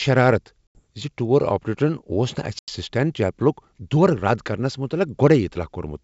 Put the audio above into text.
شرارتھ ز ٹور آپریٹرن اوس نہٕ اسہ سسٹین چیپلک دورٕ رد کرنس متعلق گۄڈے اطلاع کوٚرمت۔